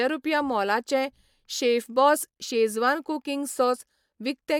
रुपया मोलाचें chef boss schezwan cooking sauce विकतें